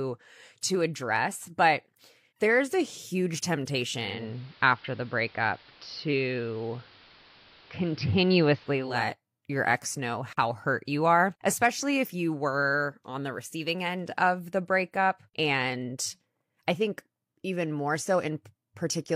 to address, but there's a huge temptation after the breakup to continuously let your ex know how hurt you are, especially if you were on the receiving end of the breakup and I think even more so in particular